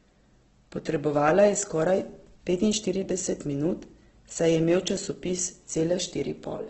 Potrebovala je skoraj petinštirideset minut, saj je imel časopis cele štiri pole.